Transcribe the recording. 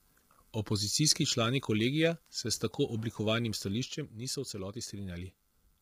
Opozicijski člani kolegija se s tako oblikovanim stališčem niso v celoti strinjali.